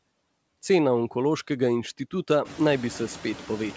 Cena Onkološkega inštituta naj bi se spet